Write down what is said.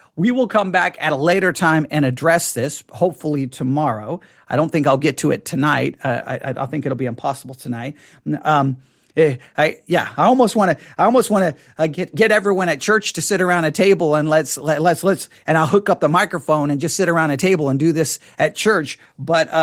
We will come back at a later time and address this, hopefully tomorrow. I don't think I'll get to it tonight. Uh, I, I, think it'll be impossible tonight. Um, eh, I, yeah, I almost want to. I almost want to uh, get get everyone at church to sit around a table and let's let, let's let's and I'll hook up the microphone and just sit around a table and do this at church. But uh,